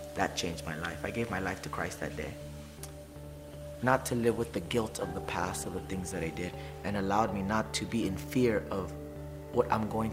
That changed my life. I gave my life to Christ that day. Not to live with the guilt of the past, of the things that I did, and allowed me not to be in fear of what I'm going